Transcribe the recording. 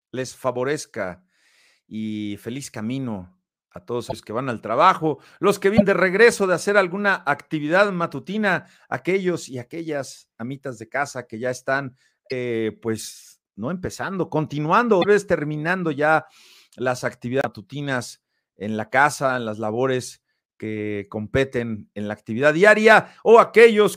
Les favorezca y feliz camino a todos que van al trabajo, los que de regreso de hacer alguna actividad matutina, aquellos y aquellas amitas de casa que ya están, eh, pues, no empezando, continuando vez terminando ya las actividades matutinas en la casa, en las labores que competen en la actividad diaria o aquellos